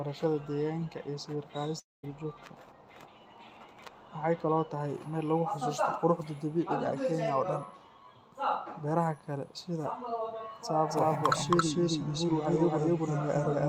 barashada deegaanka, iyo sawir qaadista duurjoogta. Waxay kaloo tahay meel lagu xasuusto quruxda dabiiciga ah ee Kenya oo dhan. Beeraha kale sida Tsavo, Amboseli, iyo Samburu waxay iyaguna bixiyaan waayo-aragnimooyin la